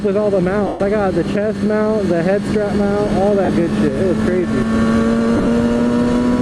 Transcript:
with all the mounts. I got the chest mount, the head strap mount, all that good shit. It was crazy.